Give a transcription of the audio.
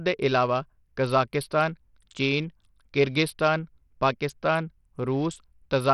ਦੇ ਇਲਾਵਾ ਕਜ਼ਾਕਿਸਤਾਨ, ਚੀਨ, ਕਿਰਗਿਰਜ਼ਸਤਾਨ, ਪਾਕਿਸਤਾਨ, ਰੂਸ,